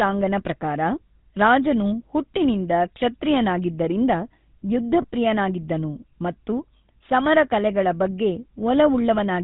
ತ್ಸಾಂಗನ ಪ್ರಕಾರ, ರಾಜನು ಹುಟ್ಟಿನಿಂದ ಕ್ಷತ್ರಿಯನಾಗಿದ್ದರಿಂದ ಯುದ್ಧಪ್ರಿಯನಾಗಿದ್ದನು ಮತ್ತು 'ಸಮರ ಕಲೆಗಳ ಬಗ್ಗೆ ಒಲವುಳ್ಳವನಾಗಿದ್ದನು.